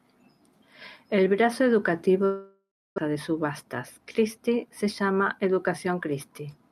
El brazo educativo de subastas Christie se llama Educación Christie.